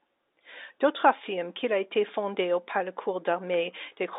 D'autres affirment qu'il a été fondé au par le corps d’armée des